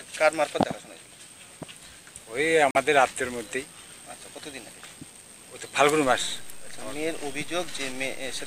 কার মারফত দেখাশোনা হয়েছিল ওই আমাদের আত্মের মধ্যেই আচ্ছা কতদিন আগে ওই তো ফাল্গুন মাস আচ্ছা, মেয়ের অভিযোগ যে মেয়ের সাথে